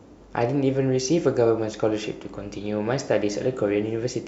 I didn't even receive A government scholarship to continue my studies at A Korean university